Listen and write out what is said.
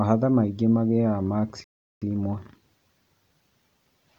Mahatha mangĩ magĩaga makithi imwe